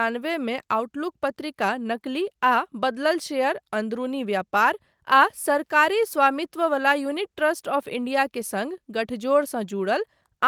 तिरानबेमे Outlook पत्रिका नकली आ बदलल शेयर, अन्दरूनी व्यापार, आ सरकारी स्वामित्ववला यूनिट ट्रस्ट आफ इंडिया के सङ्ग गठजोड़सँ जुड़ल